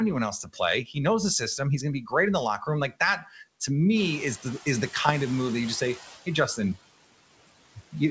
anyone else to play. He knows the system. He's going to be great in the locker room. Like that to me is the is the kind of move that you just say, "Hey Justin, you,